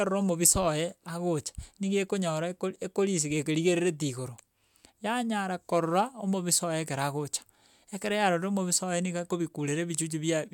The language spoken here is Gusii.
ekorora omobisa oye, agocha niga ekonyora ekori ekorisia gekerigerereti igoro, yanyara korora omobisa oye ekero agocha, ekero yarorire omobisa oye niga ekobikurera ebichuchu biaye